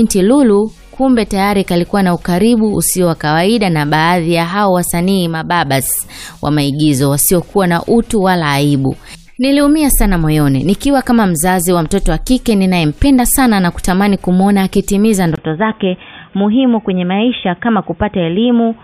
Lulu kumbe tayari kalikuwa na ukaribu usio wa kawaida na baadhi ya hao wasanii mababas wa maigizo wasiokuwa na utu wala aibu. Niliumia sana moyoni nikiwa kama mzazi wa mtoto wa kike ninayempenda sana na kutamani kumwona akitimiza ndoto zake muhimu kwenye maisha kama kupata elimu